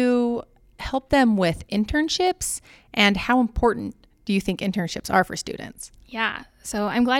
you help them with internships and how important do you think internships are for students? Yeah. So I'm glad